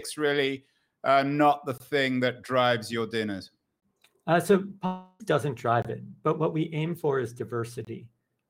really uh, not the thing that drives your dinners? Uh, so doesn't drive it, but what we aim for is diversity